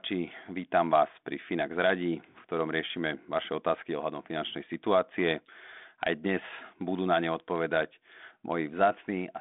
Vítam vás pri Finax Radí, v ktorom riešime vaše otázky ohľadom finančnej situácie. Aj dnes budú na ne odpovedať moji vzácni a